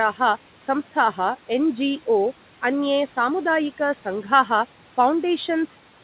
संस्थाः एन.जी.ओ. , अन्ये सामुदायिक सङ्घाः, फाउण्डेशन्स्